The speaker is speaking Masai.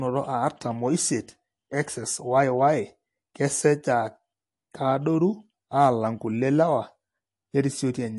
eartam oisiet, XXYY kesesh aa kaadoru aalang' kulie lewa lerisioti enye.